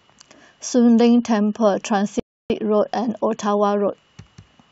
Soon Leng Temple Transit Road and Ottawa Road